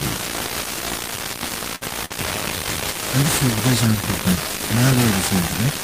Hadi sevgili Can Kurban, nerede öyle sevgiler?